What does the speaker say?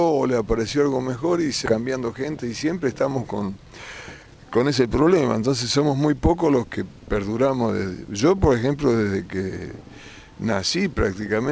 o le apareció algo mejor y se cambiando gente, y siempre estamos con, con ese problema. Entonces somos muy pocos los que perduramos. yo, por ejemplo, desde que nací prácticamente,